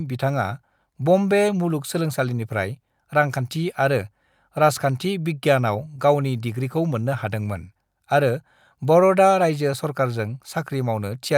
बिथाङा बम्बे मुलुगसोलोंसालिनिफ्राय रांखान्थि आरो राजखान्थि विज्ञानयाव गावनि डिग्रीखौ मोन्नो हादोंमोन आरो बड़ौदा रायजो सरकारजों साख्रि मावनो थियारि